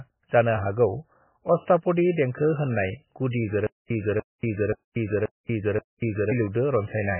जानो हागौ अष्टापदी देंखो होननाय गुदि दोरोंआव मिलौदो रनसायनाय।